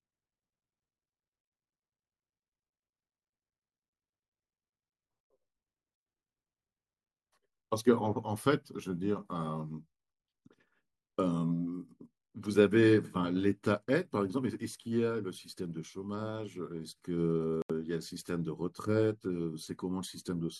Parce que en, en fait, je veux dire, euh, Euh, vous avez, enfin, l'État aide, par exemple, est-ce qu'il y a le système de chômage? Est-ce qu'il y a le système de retraite? Euh, C'est comment le système de